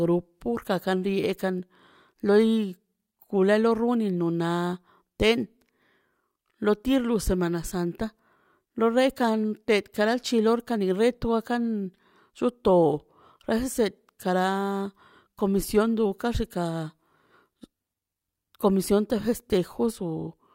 karo pur ka kandi e kand loi kulelo runnee nonaa ten lo tir lo semana santa lo rekan pek kara chilor kani rektwa kani shoto ese kara komision kasi ka komision tegeste juso